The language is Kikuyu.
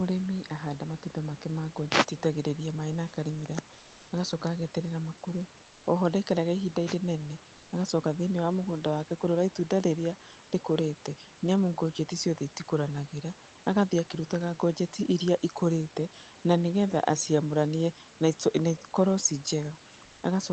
Mũrĩmi ahanda matunda make ma ngonjeti aitagĩrĩria maĩ na akarĩmĩra, agacoka ageterera makũre. Oho ndaikaraga ihinda rĩnene, agacoka thĩiniĩ wa mũgũnda wake kũrora itunda rĩrĩa rĩkũrĩte. Nĩ amu ngonjeti ciothe itikũranagĩra, agathiĩ akĩrutaga ngonjeti iria ikũrĩte na nĩ getha aciamũranie na ikorwo ciĩ njega. Agacoka